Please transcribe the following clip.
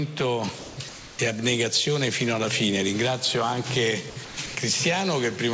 e abnegazione fino alla fine. Ringrazio anche Cristiano che è il primo anno